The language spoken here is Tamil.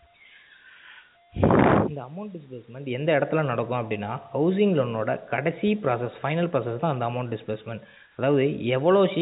இந்த அமௌண்ட் டிஸ்பர்ஸ்மெண்ட் எந்த இடத்துல நடக்கும் அப்படின்னா ஹவுசிங் லோனோட கடைசி ப்ராசஸ் ஃபைனல் ப்ராசஸ் தான் அந்த அமௌண்ட் டிஸ்பர்ஸ்மெண்ட் அதாவது எவ்வளோ